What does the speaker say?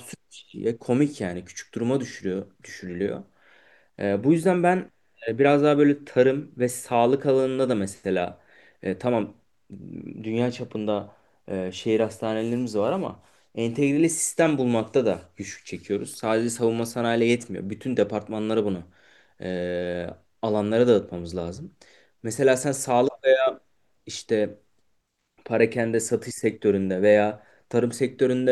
ve komik yani küçük duruma düşürüyor, düşürülüyor. Ee, bu yüzden ben e, biraz daha böyle tarım ve sağlık alanında da mesela e, tamam dünya çapında e, şehir hastanelerimiz var ama entegreli sistem bulmakta da güçlük çekiyoruz. Sadece savunma sanayiyle yetmiyor. Bütün departmanlara bunu e, alanlara dağıtmamız lazım. Mesela sen sağlık işte Parakende satış sektöründe veya tarım sektöründe